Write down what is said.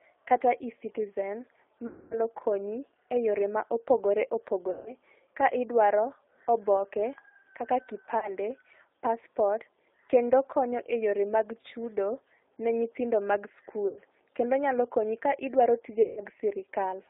kata e-citizen konyi e yore mapogore opogore ka idwaro oboke kaka kipande, passport kendo konyo e yore mag chudo ne nyithindo mag skul kendo nyalo konyi ka idwaro tije mag sirkal.